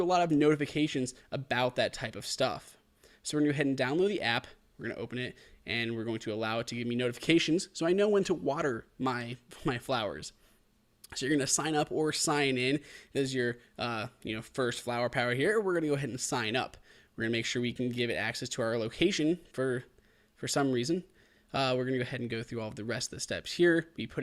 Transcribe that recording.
a lot of notifications about that type of stuff. So we're going to go ahead and download the app. We're going to open it and we're going to allow it to give me notifications so I know when to water my my flowers. So you're going to sign up or sign in as your uh, you know first flower power here. We're going to go ahead and sign up. We're going to make sure we can give it access to our location for for some reason. Uh, we're going to go ahead and go through all of the rest of the steps here. We put